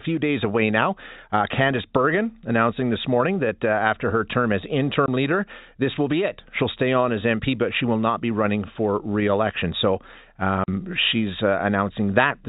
few days away now. Uh, Candice Bergen announcing this morning that uh, after her term as interim leader, this will be it. She'll stay on as MP, but she will not be running for re election. So um, she's uh, announcing that